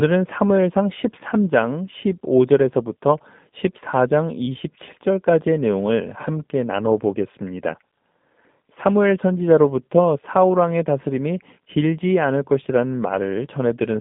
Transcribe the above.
오늘은 사무엘상 13장 15절에서부터 14장 27절까지의 내용을 함께 나눠 보겠습니다. 사무엘 선지자로부터 사울 왕의 다스림이 길지 않을 것이라는 말을 전해 들은